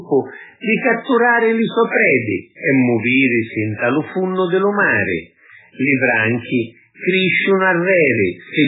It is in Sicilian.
di catturari li so predi e muvirisi nta lu funnu di lu mari. Li vranchi crisciunu arreri siddu